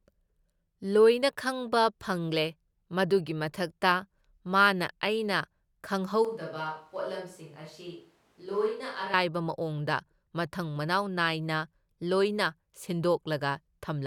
ꯂꯣꯏꯅ ꯈꯪꯕ ꯐꯪꯂꯦ ꯃꯗꯨꯒꯤ ꯃꯊꯛꯇ ꯃꯥꯅ ꯑꯩꯅ ꯈꯪꯍꯧꯗꯕ ꯄꯣꯠꯂꯝꯁꯤꯡ ꯑꯁꯤ ꯂꯣꯏꯅ ꯑꯔꯥꯏꯕ ꯃꯑꯣꯡꯗ ꯃꯊꯪ ꯃꯅꯥꯎ ꯅꯥꯏꯅ ꯂꯣꯏꯅ ꯁꯤꯟꯗꯣꯛꯂꯒ